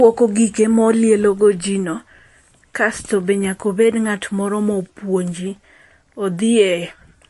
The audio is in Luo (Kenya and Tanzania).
gike molielo go jii no, kasto be nyako bed ngat moro mopuonji. Odhi e